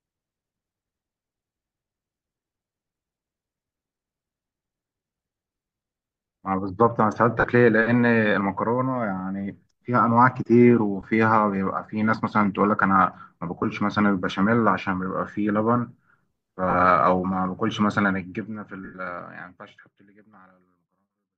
ما بالظبط انا سالتك ليه لان المكرونه يعني فيها انواع كتير وفيها بيبقى في ناس مثلا تقول لك انا ما باكلش مثلا البشاميل عشان بيبقى فيه لبن ف- او ما باكلش مثلا الجبنه في ال يعني ما ينفعش تحط لي جبنه على المكرونه